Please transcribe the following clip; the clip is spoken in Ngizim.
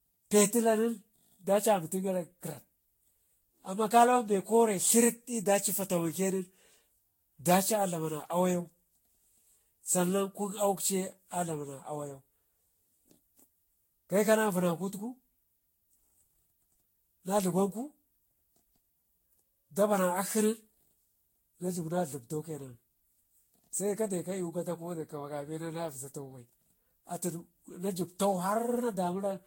petila nen ɗaci amtin gara krat, amma kalawan be kore dlirid i'daci nen fatawanke nen ɗaci a dlama na awayau sannan kun auwuk ciye a dlama na awayeu, kaikana vənnaku tuku na dlugwanku dabana akshi nen na jibna dlibto kenan se kade ka i'yu gadakuwa da gəma ma benin na bizato bai atunu na jib tau har na har na